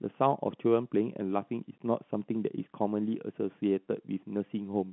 the sound of children playing and laughing is not something that is commonly associated with nursing homes